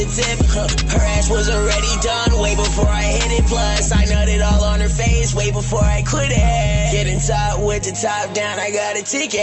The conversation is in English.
a tip, huh. Her ass was already done way before I hit it, plus I nutted all on her face way before I quit it. Getting top with the top down, I got a